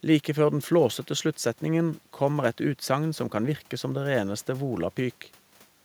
Like før den flåsete sluttsetningen, kommer et utsagn som kan virke som det reneste volapyk.